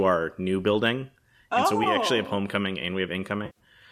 our new building and oh. so we actually have oh. homecoming and we have incoming